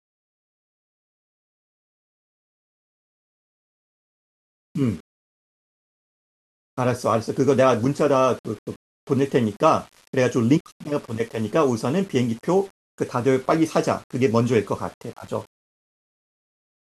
응, 알았어, 알았어. 그거 내가 문자다 그, 그 보낼 테니까 그래가지고 링크 내가 보낼 테니까 우선은 비행기표 그 다들 빨리 사자. 그게 먼저일 것 같아. 맞아.